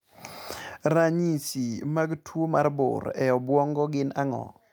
. Ranyisi mag tuo mar bur e obwongo gin ang'o?